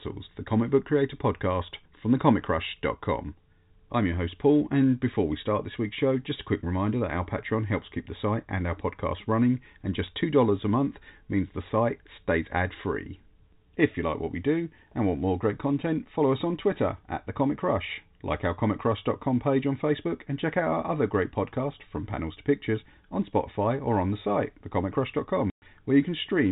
Pencils, the comic book creator podcast from thecomiccrush.com. I'm your host, Paul, and before we start this week's show, just a quick reminder that our Patreon helps keep the site and our podcast running, and just $2 a month means the site stays ad free. If you like what we do and want more great content, follow us on Twitter at The Comic Crush. Like our ComicCrush.com page on Facebook and check out our other great podcast, From Panels to Pictures, on Spotify or on the site, thecomiccrush.com, where you can stream